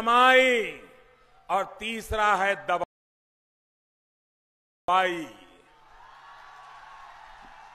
कमाई और तीसरा है दवाई